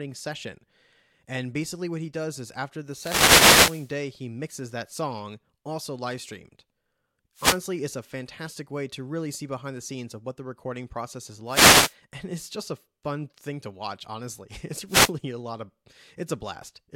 session. And basically, what he does is after the session, the following day, he mixes that song, also live streamed. Honestly, it's a fantastic way to really see behind the scenes of what the recording process is like, and it's just a fun thing to watch, honestly. It's really a lot of it's a blast. It